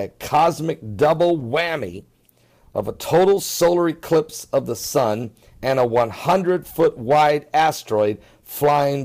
a cosmic double whammy of a total solar eclipse of the sun and a 100 foot wide asteroid flying